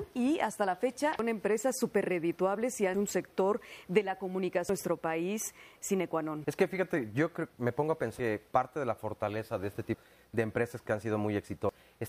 y hasta la fecha son empresas súper redituables y han un sector de la comunicación nuestro país sine qua non. Es que fíjate, yo me pongo a pensar que parte de la fortaleza de este tipo de empresas que han sido muy exitosas